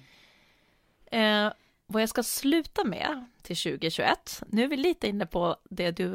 Eh, vad jag ska sluta med till 2021, nu är vi lite inne på det du